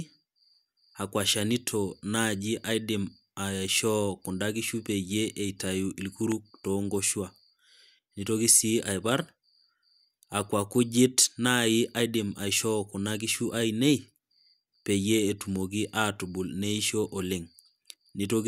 Akwa shanito naaji aidim aishoo kunda kishu peyie eitayu ilkuruk too nkoshua?'' Neitoki sii aipar '' akwa kujit saa naaji aidim aishoo kuna kishu ainei peyie etumoki aatubul neisho oleng'? '' Neitoki